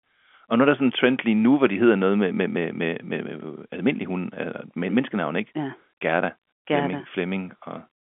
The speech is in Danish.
Og nu er der sådan en trend lige nu, hvor de hedder noget med, med, med, med, med, med almindelig hund, altså med menneskenavn, ikke? Ja. Gerda, Gerda. Flemming, Flemming og...